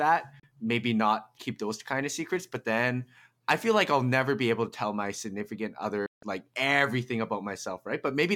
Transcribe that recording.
that, maybe not keep those kind of secrets. But then I feel like I'll never be able to tell my significant other like everything about myself, right? But maybe